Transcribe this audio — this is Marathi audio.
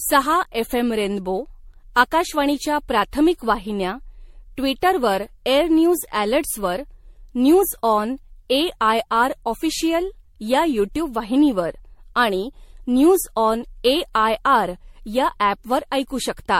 सहा एफएम रेनबो, आकाशवाणीच्या प्राथमिक वाहिन्या, ट्विटरवर एअरन्यूज ॲलर्ट्सवर, न्यूज ऑन एआयआर ऑफिशियल या युट्युब वाहिनीवर आणि न्यूज ऑन एआयआर या ॲपवर ऐकू शकतात.